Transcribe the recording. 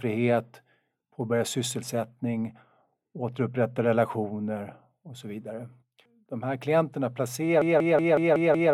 drogfrihet, påbörja sysselsättning återupprätta relationer och så vidare. De här klienterna placeras